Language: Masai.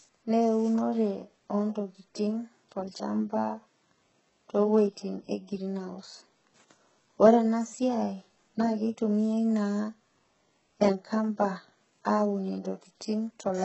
neunore ontokiting tolchamba toweiting e greenhouse. Ore enasiai, na kitumiai naa enkamba aunie intokiting